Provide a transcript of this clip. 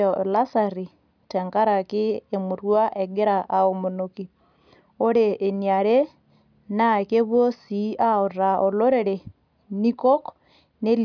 ilasarri tenkaraki emurua egira aomonoki ore ene are naa kepuo sii autaa olorere nikok